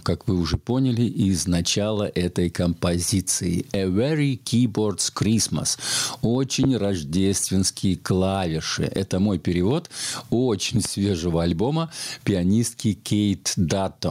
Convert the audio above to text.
как вы уже поняли, из начала этой композиции. A Very Keyboards Christmas. Очень рождественские клавиши. Это мой перевод очень свежего альбома пианистки Кейт Даттон,